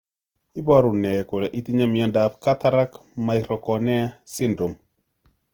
Iporu ne kole itinye miondap Cataract microcornea syndrome?